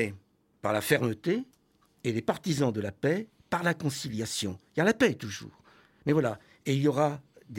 par la fermeté et les partisans de la paix par la conciliation. Il y a la paix toujours. Mais voilà, et il y aura des